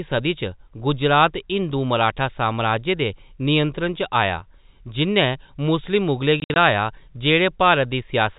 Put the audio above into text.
सदी च, गुजरात हिंदू मराठा साम्राज्य दे नियंत्रण च आया, जिʼन्नै मुस्लिम मुगलें गी हराया जेह्‌‌ड़े भारत दी सियासत